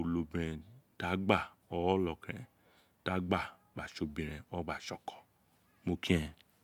Onobiren ti a gba usie onokeren ti a gba tse obiren were gba tse oko mo kin ee.